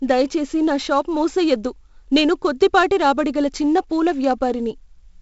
దయచేసి నా షాప్ మూసేయొద్దు. నేను కొద్దిపాటి రాబడిగల చిన్న పూల వ్యాపారిని.